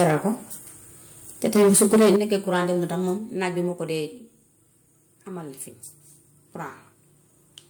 leeral ko, te tay su ku la nekkee courant demi tam moom naaj bi moo ko dee amali fit courant.